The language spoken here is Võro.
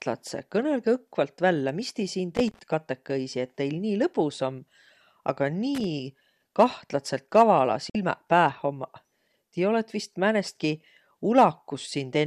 kahtladsõq. Kõnõlgõq õkvalt vällä, mis ti siin teit katõkõstõ, et teil nii lõpus om, aga nii kahtladsõlt kavalaq silmäq pääh ommaq!? Ti olõt vaest määnestki ulakust siin